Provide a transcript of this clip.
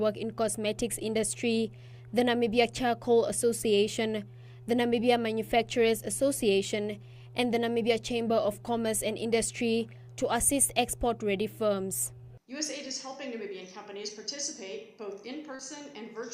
in Cosmetics Industry, the Namibia Charcoal Association, the Namibia Manufacturers Association, and the Namibia Chamber of Commerce and Industry to assist export-ready firms. USAID is helping Namibian companies participate both in person and